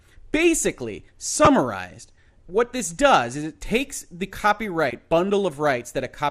Basically, summarized, what this does is it takes the copyright bundle of rights that a